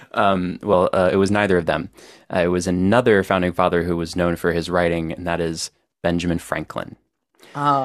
um, well, uh, it was neither of them. Uh, it was another founding father who was known for his writing, and that is Benjamin Franklin. Oh.